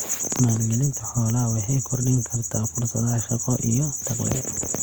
Maalgelinta xoolaha waxay kordhin kartaa fursadaha shaqo iyo dakhliga.